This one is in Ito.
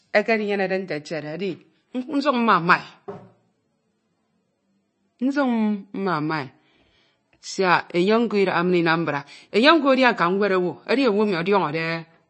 ekedinjenede nte etiede ech nsuk nmammae, nsuk mmammae, siak enye nko idakha min inam mbra. Eiye nko edi aka n̄wed, édi owu emi ọdiọn̄ọde